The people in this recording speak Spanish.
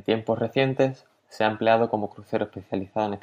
tiempos recientes, se ha empleado como crucero especializado en